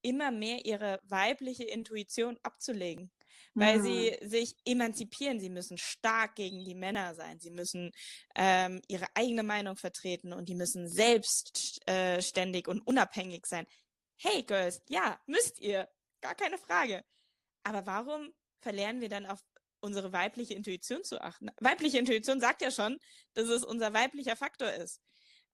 immer mehr ihre weibliche Intuition abzulegen weil mhm. sie sich emanzipieren. Sie müssen stark gegen die Männer sein. Sie müssen ähm, ihre eigene Meinung vertreten und die müssen selbstständig äh, und unabhängig sein. Hey, Girls, ja, müsst ihr. Gar keine Frage. Aber warum verlernen wir dann auf unsere weibliche Intuition zu achten? Weibliche Intuition sagt ja schon, dass es unser weiblicher Faktor ist.